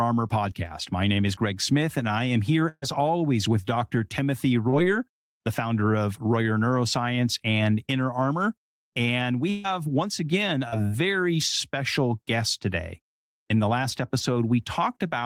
Armor Podcast. My name is Greg Smith, and I am here as always with Dr. Timothy Royer, the founder of Royer Neuroscience and Inner Armor. And we have once again a very special guest today. In the last episode, we talked about